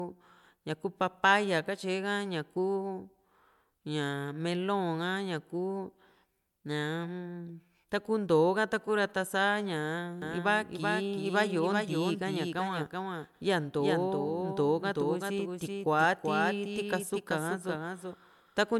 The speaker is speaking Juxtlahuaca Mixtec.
ñaku papaya katyee ha ña kuu ñaa melon ka ñakuu ñaa taku ntoó ha taku ra tasa ñaa iva kii iva yó´o abri ka hua ya ntoó hatuku si tikua ti ti kasuka ha´só taku